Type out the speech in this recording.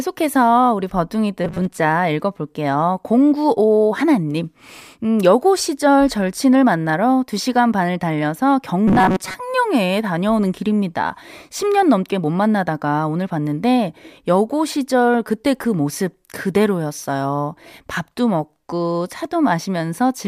계속해서 우리 버둥이들 문자 읽어볼게요. 095 하나님. 음, 여고 시절 절친을 만나러 2시간 반을 달려서 경남 창녕에 다녀오는 길입니다. 10년 넘게 못 만나다가 오늘 봤는데 여고 시절 그때 그 모습 그대로였어요. 밥도 먹고 듣고 차도 마시면서